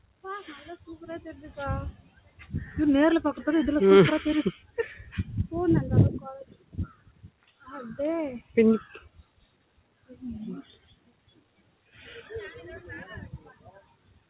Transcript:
சூப்பராக தெரியுதுக்கா இது நேரில் பார்க்குறதோட இதில் சூப்பராக தெரியுது ஃபோன் அந்த அளவுக்கு குவாலிட்டி அப்படியே